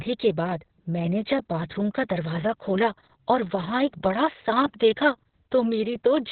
के बाद, मैंने जब बाथरूम का दरवाजा खोला और वहाँ एक बड़े सांप देखा तो मेरी तो